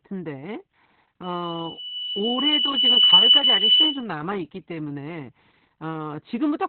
같은데 어 올해도 지금 가을까지 아직 시간이 좀 남아 있기 때문에 어 지금부터